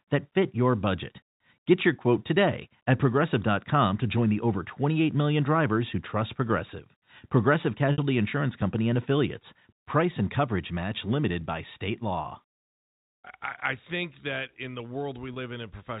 that fit your budget. Get your quote today at progressive.com to join the over 28 million drivers who trust Progressive. Progressive Casualty Insurance Company and Affiliates. Price and coverage match limited by state law. I think that in the world we live in in professional